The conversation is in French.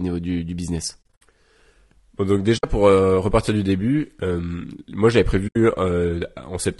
niveau du business donc déjà pour euh, repartir du début, euh, moi j'avais prévu euh, en septembre